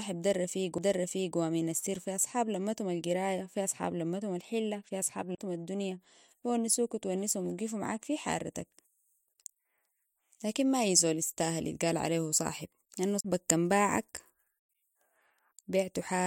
ده الرفيق وامين السر في أصحاب لمتم القراية في أصحاب لمتم الحلة في أصحاب لمتم الدنيا بي ونسوك و تونسم وبقيفو معاك معاك في حارتك لكن ما أي زول استاهل يتقال عليه صاحب لأن صاحبك كان باعك بيعتو